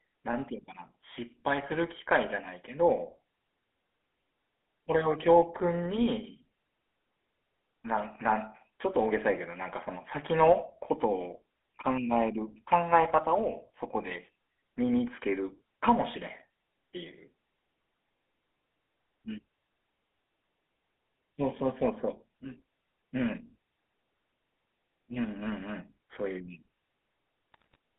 なんていうかな、失敗する機会じゃないけど、これを教訓に、なん、なん、ちょっと大げさやけど、なんかその先のことを考える、考え方をそこで身につけるかもしれんっていう。うんそうそうそうそう。うん。うん。うんうんうん。そういう意味。